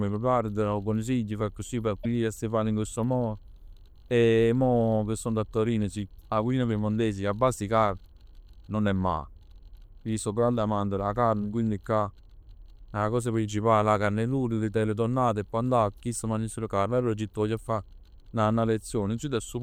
m' guarda e m' da nu consiglio, accussì accullì e s' fa in questo modo. E mo che stong a Torino sì. 'A cucina piemontese è a base 'e carne nun è male. Ij so grande amante d' 'a carne, quindi ccà 'a cosa principale è 'a carne in umido, vitello tonnato e quant'altro, chist magnan sul carne. E quindi aggio ditt vogl ji a fa 'na lezione. Aggio jut a stu